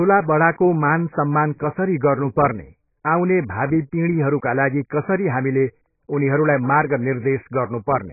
ठुलाबडाको मान सम्मान कसरी गर्नु पर्ने, आउने भावी पिँढीहरूका लागि कसरी हामीले उनीहरूलाई मार्ग निर्देश गर्नुपर्ने।